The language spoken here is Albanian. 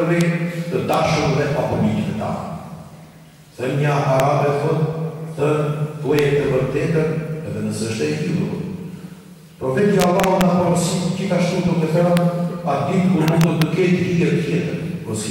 rritë, të dashur dhe apo të ta. Thë një arabe të të të e të vërdetën edhe nësë është e Profetja Allah në apërësit, qita shumë të të të të të të të të të të të të të të të të të të të Mosje